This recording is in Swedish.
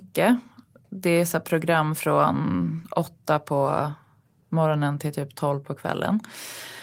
mycket. Det är så program från åtta på morgonen till typ tolv på kvällen.